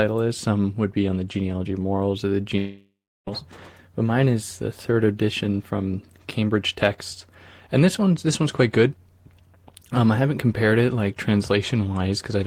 title is. Some would be on the genealogy of morals or the genealogy morals, but mine is the third edition from Cambridge Texts, and this one's this one's quite good. Um, I haven't compared it like translation wise because I